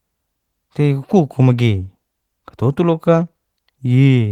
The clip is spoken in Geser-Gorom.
Te kuk magei katotuloka iy